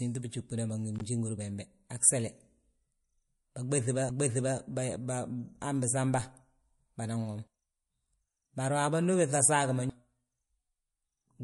siimtibijuɓuda ngi bjinguru bembe, han gsele, baɓéŧi ham bisamba, bânan wom. Bari waabo ndu ubiiŧa saagu ma